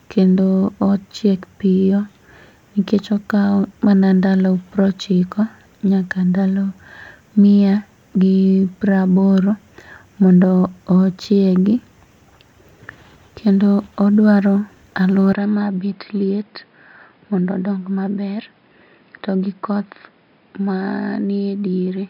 kendo ochiek piyo nikech okao mana ndalo prochiko nyaka ndalo mia gi praboro mondo ochiegi. Kendo odwaro aluora mabet liet mondodong maber to gikoth manie diere